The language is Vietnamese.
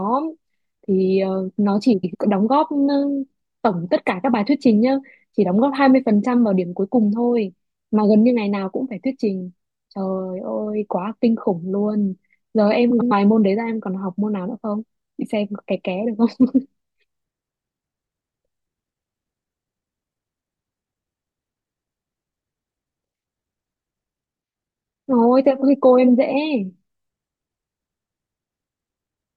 nhóm thì ờ, nó chỉ đóng góp ờ, tổng tất cả các bài thuyết trình nhá chỉ đóng góp 20% vào điểm cuối cùng thôi mà gần như ngày nào cũng phải thuyết trình trời ơi quá kinh khủng luôn giờ em ngoài môn đấy ra em còn học môn nào nữa không chị xem có ké ké được không ôi thế có khi cô em dễ